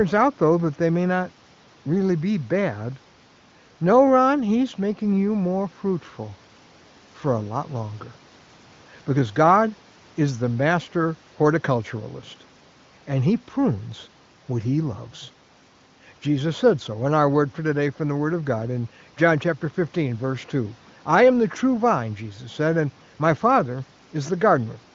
out, though, that they may not really be bad. No, Ron, he's making you more fruitful for a lot longer. Because God is the master horticulturalist, and he prunes what he loves. Jesus said so in our word for today from the Word of God in John chapter 15, verse 2. I am the true vine, Jesus said, and my Father is the gardener.